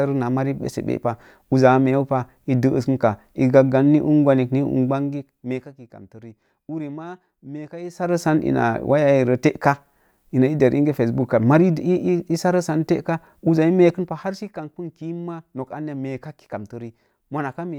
naa mari ɓəseɓəpa, uzza a meeu pa, eē desinkinka, ee gaggan ni un gwanik urgbangi mee ki kamtə, uri maa, uri maa, ika sarə san ina waiyai rə teka, ina der ingee face book kan, mari ii sarə san teka, uzza i mee kin pah har si ii kambən kim ma, nok anya, meeka ki kantə riik, mona kə me̱e